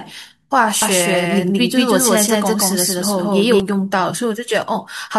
化学领域，就是我现在在公司的时候也有用到的所以我就觉得哦，好